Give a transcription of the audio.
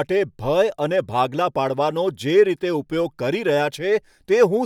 માટે ભય અને ભાગલા પાડવાનો કેવી રીતે ઉપયોગ કરી રહ્યા છે તે હું